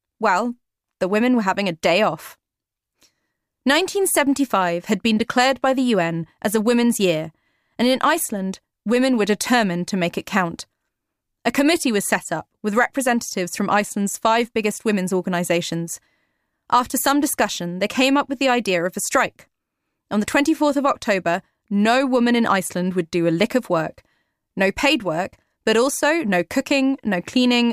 Well, the women were having a day off. 1975 had been declared by the UN as a women's year, and in Iceland, women were determined to make it count. A committee was set up with representatives from Iceland's five biggest women's organisations. After some discussion, they came up with the idea of a strike. On the 24th of October, no woman in Iceland would do a lick of work, no paid work, but also no cooking, no cleaning,